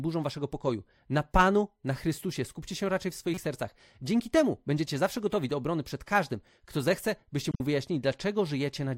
burzą waszego pokoju. Na Panu, na Chrystusie, skupcie się raczej w swoich sercach. Dzięki temu będziecie zawsze gotowi do obrony przed każdym, kto zechce, byście mu wyjaśnili, dlaczego żyjecie